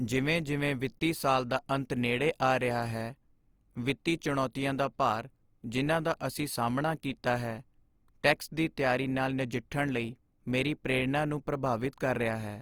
ਜਿਵੇਂ ਜਿਵੇਂ ਵਿੱਤੀ ਸਾਲ ਦਾ ਅੰਤ ਨੇੜੇ ਆ ਰਿਹਾ ਹੈ, ਵਿੱਤੀ ਚੁਣੌਤੀਆਂ ਦਾ ਭਾਰ ਜਿਨ੍ਹਾਂ ਦਾ ਅਸੀਂ ਸਾਹਮਣਾ ਕੀਤਾ ਹੈ, ਟੈਕਸ ਦੀ ਤਿਆਰੀ ਨਾਲ ਨਜਿੱਠਣ ਲਈ ਮੇਰੀ ਪ੍ਰੇਰਣਾ ਨੂੰ ਪ੍ਰਭਾਵਿਤ ਕਰ ਰਿਹਾ ਹੈ।